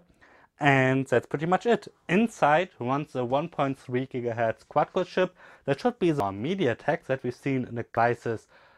and that's pretty much it. Inside runs the 1.3 GHz quad-core chip. That should be the from MediaTek that we've seen in a couple devices